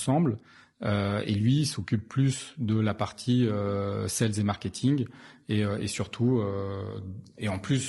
ensemble. et lui s'occupe plus de la partie sales et marketing, et, et surtout, et en plus